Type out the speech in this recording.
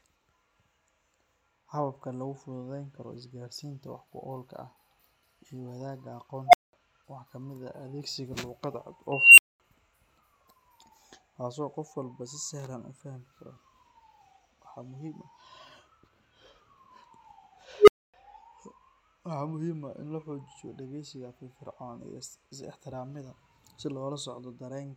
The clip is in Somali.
Hababka lagu fududeyn karo isgaarsiinta wax ku oolka ah iyo wadaagga aqoonta waxaa ka mid ah adeegsiga luqad cad taasoo qof walba si sahlan u fahmi karo. Waxaa muhiim ah in la xoojiyo dhageysiga firfircoon iyo is ixtiraamida si loola socdo dareenka